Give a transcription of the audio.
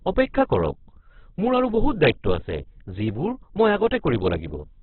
অপেক্ষা কৰক, মোৰ আৰু বহুত দায়িত্ব আছে যিবোৰ মই আগতে কৰিব লাগিব।